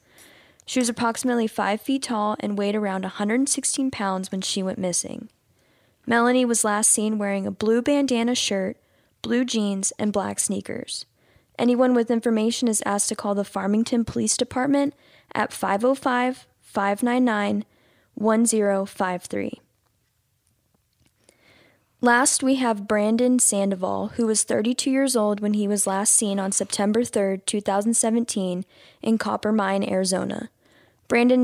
She was approximately 5 feet tall and weighed around 116 pounds when she went missing. Melanie was last seen wearing a blue bandana shirt, blue jeans, and black sneakers. Anyone with information is asked to call the Farmington Police Department at 505 599 1053. Last, we have Brandon Sandoval, who was 32 years old when he was last seen on September 3, 2017, in Coppermine, Arizona. Brandon